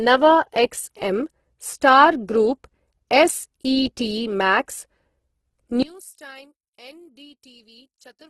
नवएक्स्.एम्., star group, SET Max, news time, NDTV.